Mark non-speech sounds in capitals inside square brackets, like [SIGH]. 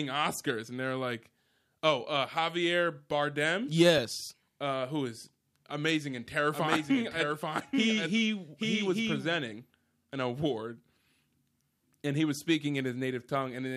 Oscars, and they're like, Oh, uh, Javier Bardem. Yes. Uh, who is amazing and terrifying. [LAUGHS] he he he was presenting an award, and he was speaking in his native tongue, and then